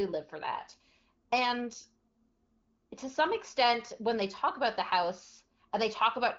live for that. And to some extent, when they talk about the house and they talk about